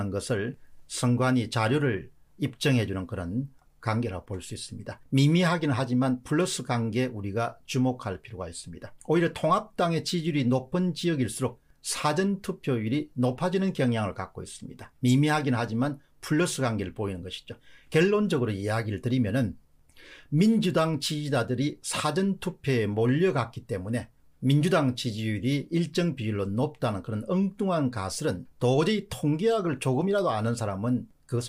것을 선관위 자료를 입증해 주는 그런 관계라고 볼 수 있습니다. 미미하긴 하지만 플러스 관계 우리가 주목할 필요가 있습니다. 오히려 통합당의 지지율이 높은 지역일수록 사전투표율이 높아지는 경향을 갖고 있습니다. 미미하긴 하지만 플러스 관계를 보이는 것이죠. 결론적으로 이야기를 드리면은 민주당 지지자들이 사전투표에 몰려갔기 때문에 민주당 지지율이 일정 비율로 높다는 그런 엉뚱한 가설은 도저히 통계학을 조금이라도 아는 사람은 그것을